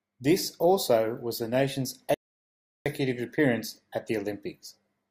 This also was the nation's consecutive appearance at the Olympics.